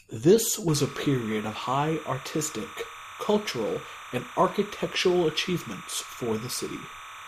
This was a period of high artistic, cultural and architectural achievements for the city.